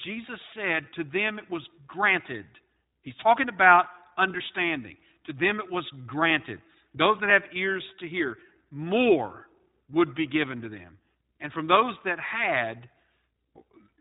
Jesus said, to them it was granted. He's talking about understanding. To them it was granted. Those that have ears to hear, more would be given to them. And from those that had,